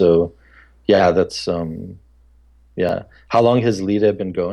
So, yeah, that's um, yeah. How long has Lidè been going?